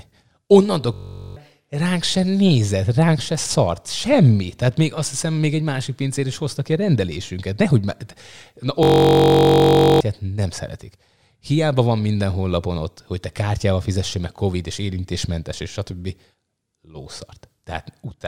Onnantól ránk se nézett, ránk se szart, semmi. Tehát még azt hiszem, még egy másik pincér is hoztak ki a rendelésünket. Nehogy már... Na kártyát nem szeretik. Hiába van minden honlapon ott, hogy te kártyával fizessél meg Covid és érintésmentes és stb. Lószart. Tehát